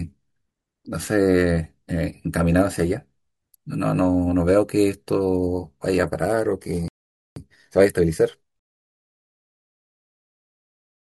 no sé, eh, encaminados hacia allá. No, no, no veo que esto vaya a parar o que se vaya a estabilizar.